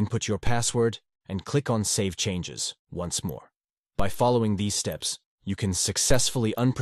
input your password and click on Save Changes once more. By following these steps, you can successfully